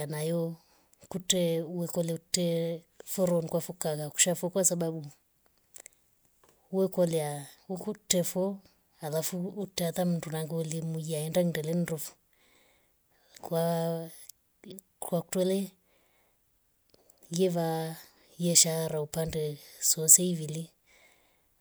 nayo kutwe wekolukte foro ungwafo kaka kshafo kwasababu wekolya hukukte foo alafu uta hata mndu nanguliya ye muya enda ndelendrofo kwa kwaktole yeva yeshara upande sousivile